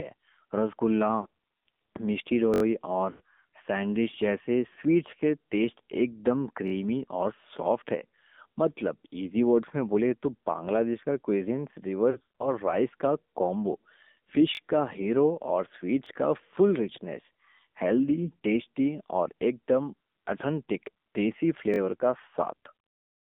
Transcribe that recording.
ہے۔ رسگلہ، مشٹی دوئی اور سینڈیش جیسے سویٹس کے ٹیسٹ ایک دم کریمی اور سوفٹ ہے۔ مطلب ایزی ورڈ میں بولے تو بنگلہ دیش کا کوزین ریورز اور رائس کا کومبو۔ فش کا ہیرو اور سویٹس کا فل ریچنس، ہیلتھی، ٹیسٹی اور ایک دم آتھنٹک دیسی فلیور کا ساتھ۔